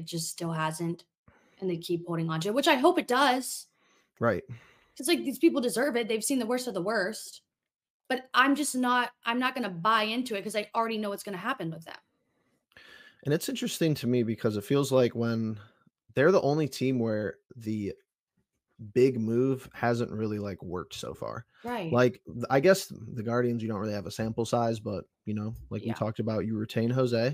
just still hasn't, and they keep holding on to it, which I hope it does. Right. It's like these people deserve it. They've seen the worst of the worst, but I'm just not. I'm not going to buy into it because I already know what's going to happen with them. And it's interesting to me because it feels like when they're the only team where the big move hasn't really like worked so far. Right. Like I guess the Guardians, you don't really have a sample size, but you know, like yeah. we talked about, you retain Jose.